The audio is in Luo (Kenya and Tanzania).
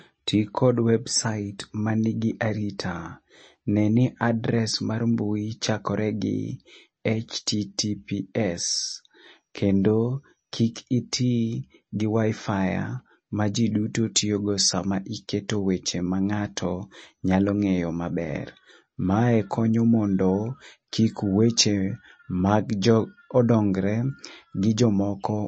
ti kod website manigi arita neni address mar mbui chakore gi Https kendo kik itii gi waifaya ma jii duto tiyogo seche ma iketo weche ma ng'ato nyalo ng'eyo maber. Mae konyo mondo kik weche mag jo dongre gi jomoko